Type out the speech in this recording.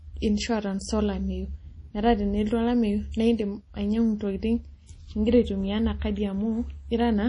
, insurance olameyu, metaa tenelotu olameyu naa iindim ainyiangu intokitin ikira aitumia ina kadi amuu ira naa